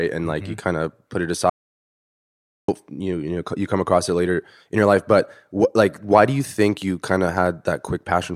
And like mm-hmm. you kind of put it aside, hope you you know you come across it later in your life. But like, why do you think you kind of had that quick passion